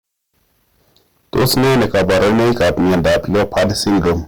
Tos ne kaborunoikab miondop leopard syndrome?